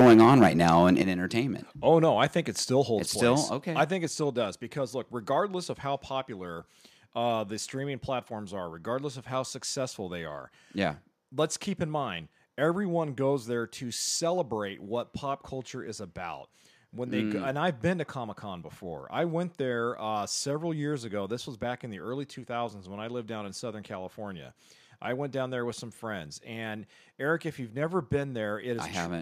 going on right now in, in entertainment. Oh no, I think it still holds. It's place. still okay. I think it still does because look, regardless of how popular uh, the streaming platforms are, regardless of how successful they are, yeah. Let's keep in mind everyone goes there to celebrate what pop culture is about. When they mm. go, and I've been to Comic Con before. I went there uh, several years ago. This was back in the early 2000s when I lived down in Southern California I went down there with some friends. And Eric, if you've never been there, it is I haven't.